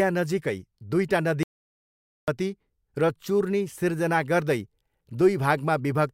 माजिदियानजिकै दुइटा नदी, इछामती र चुर्नी सिर्जना गर्दै दुई भागमा विभक्त